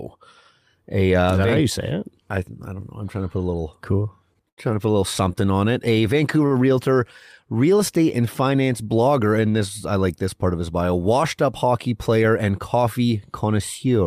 A, uh, Is that Van- how you say it? I, I don't know. I'm trying to put a little Cool. trying to put a little something on it. A Vancouver realtor, real estate and finance blogger, and this I like this part of his bio. Washed up hockey player and coffee connoisseur.